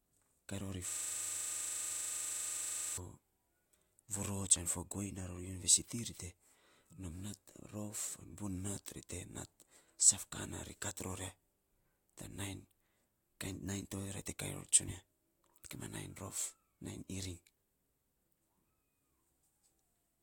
kaa rori vurots au fo guei naa ror univesiti ri te nom nat rof, bun nat ri te nat saf ka naa ri kat ror ya tan nainy kain nainy tovei ra te kaa ror tsunia. kima nainy rof, nainy iring.